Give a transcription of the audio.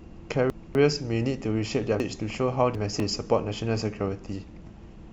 carriers may need to reshape their message to show how they support national security